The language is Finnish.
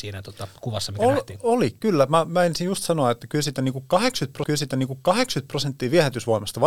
siinä tota, kuvassa, mikä oli, nähtiin. Oli, kyllä. Mä, mä ensin just sanoa, että kyllä sitä niin kuin 80 prosenttia viehätysvoimasta